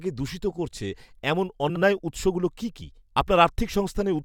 দূষিত করছে এমন অন্যায় উৎসগুলো কী কী? আপনার আর্থিক সংস্থানের